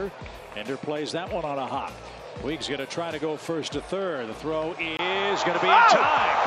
Ender plays that one on a hop. Puig's going to try to go first to third. The throw is going to be in oh! time.